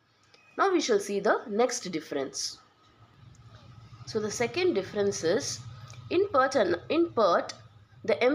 Now we shall see the next difference. So the second difference is in PERT, and in PERT the